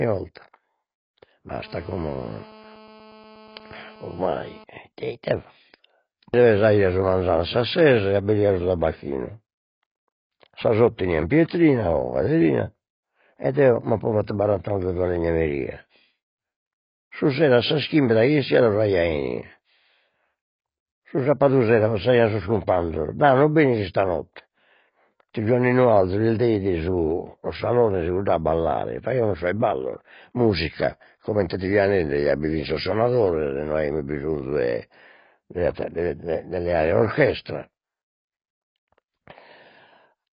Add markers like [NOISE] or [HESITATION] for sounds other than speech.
'olta, basta como, ormai ite ite fatto minde pesaio su manzanu a sas ses e abberia su tabbacchinu, a sos otto 'enian Pietrina o Caderina, ed eo m'apo fattu baranta annos de falegnameria, su sera a sas chimbe daghi 'essia torraia [HESITATION] su sapadu sera passaian sos cumpanzos, dai non benis istanotte, tiu Giuanninu Alzu lis deit [HESITATION] sos salones iguddae a ballare e faghiamus sos ballos, musica comente ti fiat nende già bi fin sos sonadores, no aimus bisonzu 'e de de de de leare orchestra,